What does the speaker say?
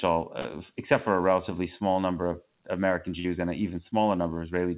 of, except for a relatively small number of American Jews and an even smaller number of Israeli